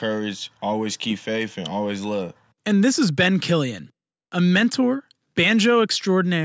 encouraged, always keep faith, and always love. And this is Ben Killian, a mentor, banjo extraordinaire,